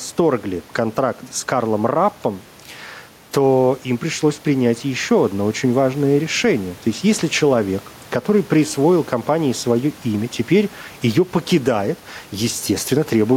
расторгли контракт с Карлом Раппом, то им пришлось принять еще одно очень важное решение. То есть если человек который присвоил компании свое имя, теперь ее покидает, естественно, требуется